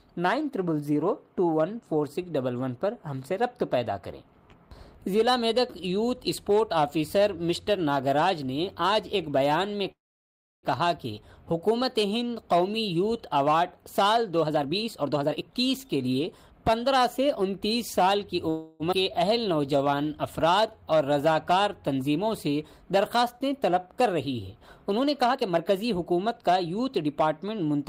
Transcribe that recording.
nine triple zero two one four six double one पर हमसे रब्त पैदा करें ज़िला Medak youth sport officer mister Nagaraj ने आज एक बयान में कहा कि हुकूमत हिंद कौमी यूथ अवार्ड साल 2020 और 2021 के लिए 15 से 29 साल की उम्र के अहल नौजवान अफराद और रज़ाकार तंजीमों से दरख्वास्तें तलब कर रही है उन्होंने कहा कि मरकज़ी हुकूमत का यूथ डिपार्टमेंट